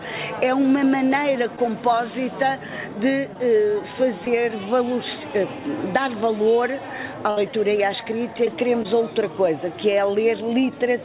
É uma maneira compósita de eh, fazer valor, eh, dar valor à leitura e à escrita. Queremos outra coisa, que é ler literatura